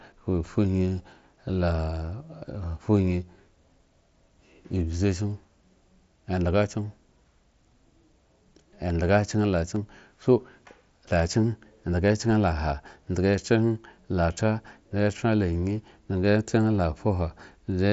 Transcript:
kpafuyin la fuyin ebzo kyen edga edga kyen la kyen la kyen edga ryen la ha edga kyen la tra eda kyen la ayin edga kyen la fuha le